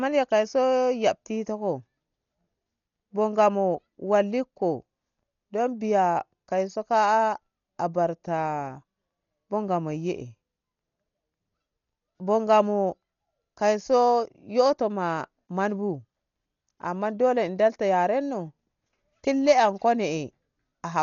zamanye kai so yaftitako bo Ngamo wallikko don biya kai so ka'a abarta bo Ngamo ye eh bo Ngamo kai so yoto ma manbu amma dole in dalta yarenno tin leyanko ne'e a hak